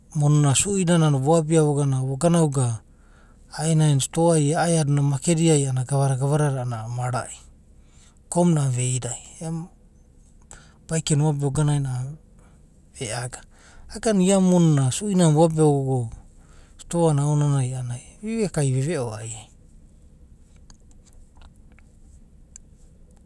moni na suinana no voabia vogana. vogna uga aenaina stoa ai e makedi ai a’anana gava da gava dada marai, uko muna vei dai, baekena voabia voganaina a’anana ve’age. Iagana ia moni na sui nana vo abia vogana, stoa na aonanai a’anana ai viueka ai ve’veo ai’ai.